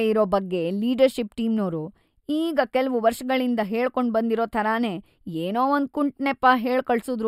ಇರೋ ಬಗ್ಗೆ ಲೀಡರ್ಷಿಪ್‌ ಟೀಮ್ನೋರು ಈಗ ಕೆಲ್ವ್‌ ವರ್ಷಗಳಿಂದ ಹೇಳ್ಕೊಂಡ್ ಬಂದಿರೋ ಥರನೇ ಏನೋ ಒಂದ್‌ ಕುಂಟ್‌ನೆಪ ಹೇಳ್‌ಕಳ್ಸುದ್ರು